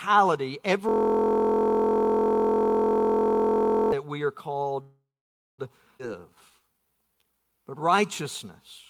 mentality every that we are called live. But righteousness